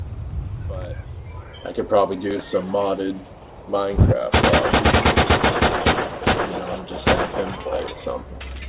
But I could probably do some modded Minecraft logs. Uh, you know, just have him play with something.